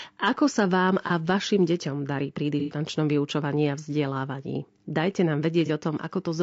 Ako sa vám a vašim deťom darí pri dištančnom vyučovaní a vzdelávaní? Dajte nám vedieť o tom, ako to